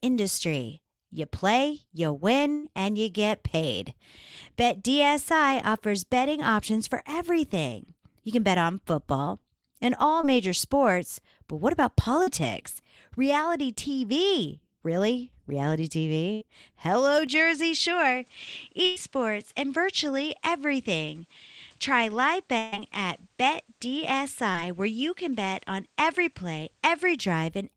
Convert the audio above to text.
industry. You play, you win, and you get paid. BetDSI offers betting options for everything. You can bet on football and all major sports, but what about politics, reality TV, Really? Reality TV? Hello, Jersey Shore! Esports and virtually everything. Try live betting at BetDSI, where you can bet on every play, every drive, and